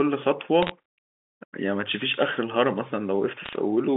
كل خطوه يعني ما تشوفيش اخر الهرم اصلا لو وقفت في اوله